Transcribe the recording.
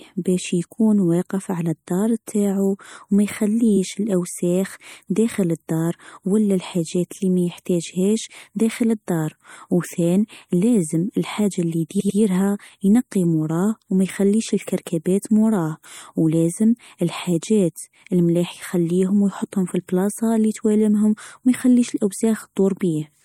باش يكون واقف على الدار تاعه وما يخليش الاوساخ داخل الدار ولا الحاجات اللي ما يحتاجهاش داخل الدار. وثان لازم الحاجه اللي يديرها ينقي موراه وما يخليش موراه ولازم الحاجات اليملاح يخليهم ويحطهم في البلاصه ومايخليش الأوساخ دور بيه.